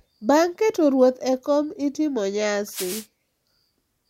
Bang’ keto ruoth e kom, itimo nyasi